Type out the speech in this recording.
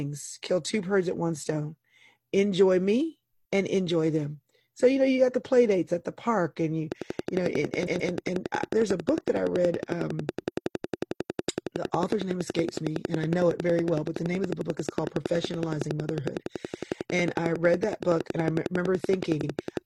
things, kill two birds at one stone, enjoy me and enjoy them. So, you know, you got the play dates at the park and you, you know, and, and, and uh, there's a book that I read, um, the author's name escapes me and I know it very well, but the name of the book is called Professionalizing Motherhood. And I read that book and I m- remember thinking,